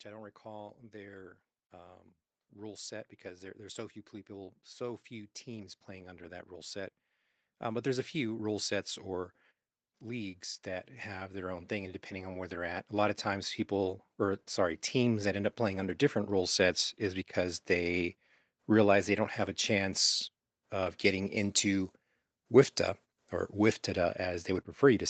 I don't recall their um, rule set because there, there's so few people, so few teams playing under that rule set. Um, but there's a few rule sets or leagues that have their own thing, and depending on where they're at, a lot of times people or sorry teams that end up playing under different rule sets is because they realize they don't have a chance of getting into WIFTA or WIFTA as they would prefer you to